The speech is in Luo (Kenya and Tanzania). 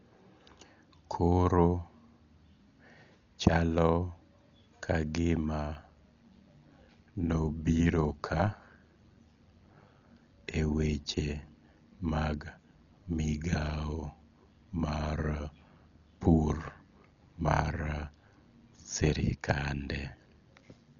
Koro chalo ka gima nobiro ka e weche mag migaw mar pur mar sirikande.